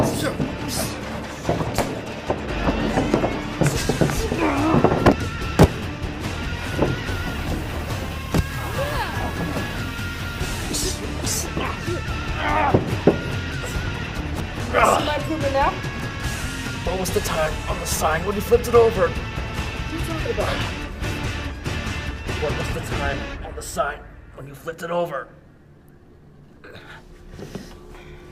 What was the time on the sign when he flipped it over? What are you talking about? What was the time on the sign when you flipped it over?